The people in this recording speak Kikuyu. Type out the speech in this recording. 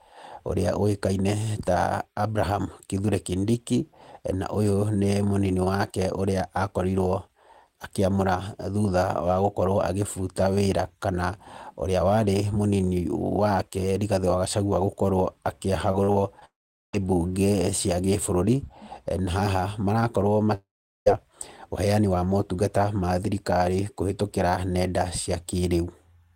ũrĩa ũĩkaine ta Abraham Kithure Kindiki. Na ũyũ nĩ mũnini wake ũrĩa akorirwo akĩamũra thutha wa gũkorwo akĩbuta wĩra kana ũrĩa warĩ mũnini wake Rĩgathĩ wa Gachagua gũkorwo akĩhagũrwo mbunge cia gĩbũrũri. Na haha marakorwo ũheyani wa motungata ma thirikari kũhĩtũkĩra nenda cia kĩrĩu.